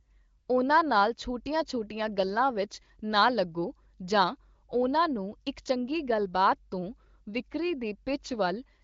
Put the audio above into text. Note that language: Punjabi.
ਉਨ੍ਹਾਂ ਨਾਲ ਛੋਟੀਆਂ-ਛੋਟੀਆਂ ਗੱਲਾਂ ਵਿਚ ਨਾ ਲੱਗੋ ਜਾਂ ਉਨ੍ਹਾਂ ਨੂੰ ਇਕ ਚੰਗੀ ਗੱਲਬਾਤ ਤੋਂ ਵਿਕਰੀ ਦੀ ਪਿੱਚ ਵੱਲ